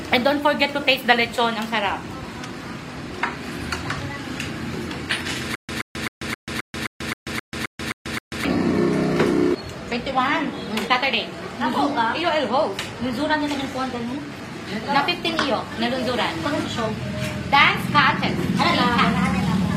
And don't forget to taste the lechon. Ang sarap. 21. Saturday. Ako ka? Iyo el host. Lunzuran niya namin kuwan dali. Na 15 iyo, na lunzuran. Ano Pag show. Dance contest. Ano na? Ano na? Ano na?